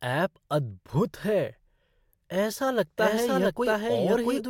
App अद्भुद है! ऐसा लगता है यह कोई और ही